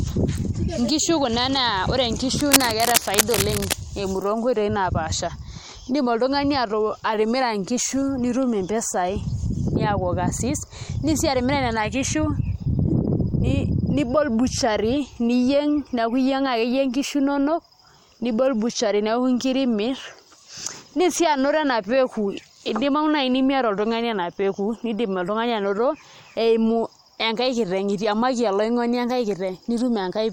Nkishu kuna naa ore nkishu naa keeta faida oleng' eimu toonkoitoi naapaasha, iindim oltung'ani atimira nkishu nitum mpisaai niaku karsis iindim sii atimira nena kishu nibol butchery niyieng' neeku iyieng' ake iyie nkishu inonok nibol butchery neeku nkiri imirr, iindim sii anoto ena peku idimayu naai pee miata oltung'ani ena peku niidim oltung'ani anoto eimu enkai kiteng' itiamaki oloing'oni enkai kiteng' nitum enkai